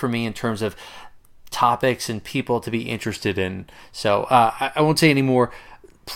for me in terms of topics and people to be interested in so uh, I, I won't say any more